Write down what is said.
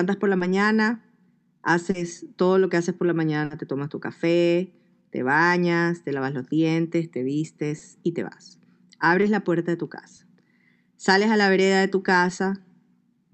por la mañana, haces todo lo que haces por la mañana, te tomas tu café, te bañas, te lavas los dientes, te vistes y te vas. Abres la puerta de tu casa. Sales a la vereda de tu casa,